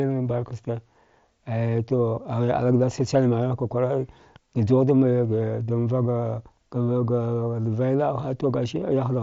sini barkasta aya to ghigh ali gdass chachamin magha ghigh kwakwara e dajuwaghdanme vak ga ga vailaə ha to gasina ayahndar